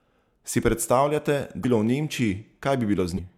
Si predstavljate, zgodilo v Nemčiji, kaj bi bilo